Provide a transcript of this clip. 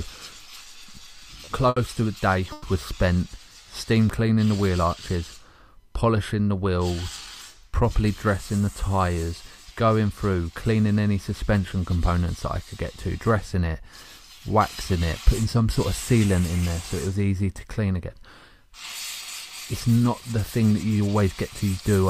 close to a day was spent steam cleaning the wheel arches, polishing the wheels, properly dressing the tyres, going through, cleaning any suspension components that I could get to, dressing it, waxing it, putting some sort of sealant in there so it was easy to clean again. It's not the thing that you always get to do